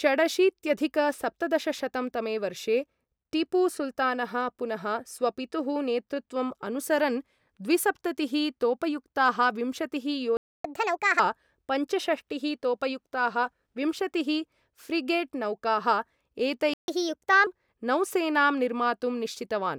षडशीत्यधिक सप्तदशशतं तमे वर्षे टीपुसुल्तानः, पुनः स्वपितुः नेतृत्वं अनुसरन्, द्विसप्ततिः तोपयुक्ताः विंशतिः युद्धनौकाः, पञ्चषष्टिः तोपयुक्ताः विंशतिः फ्रिगेट् नौकाः एतैः युक्तां नौसेनां निर्मातुं निश्चितवान्।